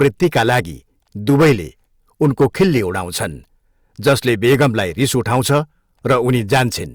मनोवृत्तिका लागि दुवैले उनको खिल्ली उडाउँछन् जसले बेगमलाई रिस उठाउँछ र उनी जान्छिन्।